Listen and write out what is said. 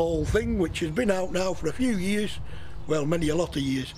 old thing which has been out now for a few years, well, many a lot of years,